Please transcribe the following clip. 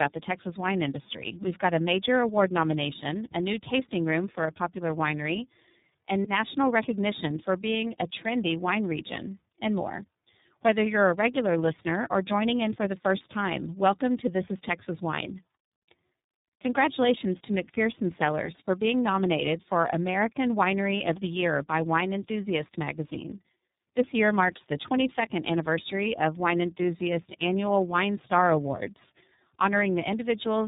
about the Texas wine industry. We've got a major award nomination, a new tasting room for a popular winery, and national recognition for being a trendy wine region, and more. Whether you're a regular listener or joining in for the first time, welcome to This is Texas Wine. Congratulations to McPherson Cellars for being nominated for American Winery of the Year by Wine Enthusiast magazine. This year marks the 22nd anniversary of Wine Enthusiast's annual Wine Star Awards, honoring the individuals